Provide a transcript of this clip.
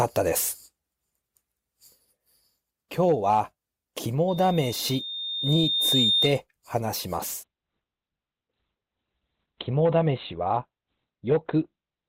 ったです。今日は肝試しについて話します。肝試しはよく